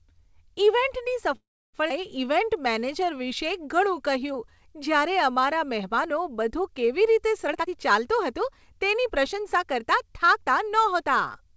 ઇવેન્ટની સફળતાએ event manager વિશે ઘણું કહ્યું જ્યારે અમારા મહેમાનો બધું કેવી રીતે સરળતાથી ચાલતું હતું તેની પ્રશંસા કરતાં થાકતાં નહોતાં.